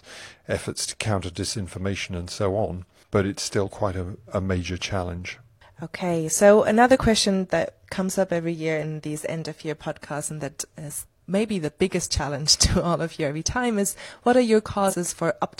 efforts to counter disinformation and so on. But it's still quite a, a major challenge. Okay, so another question that comes up every year in these end of year podcasts, and that is maybe the biggest challenge to all of you every time, is what are your causes for